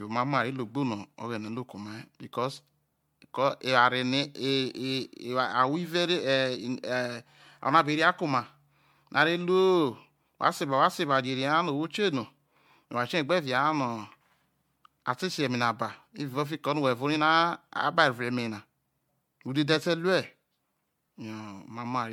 yo omamo oware ulogbo no oghene ru ke omai. Because eware ne ee ashwo lue amava be rria kuoma no a re ru wha se ba wha seba wha je rri ha ano ohwo kie no oware tioye gbe via ha no a te sio eme na ba evao fiki no whe vue rai no a kpoivro vre eme yena, udhe dhe te rue, yo omamo oware